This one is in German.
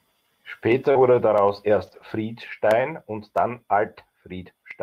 Später wurde daraus erst "Friedstein" und dann Altfriedstein.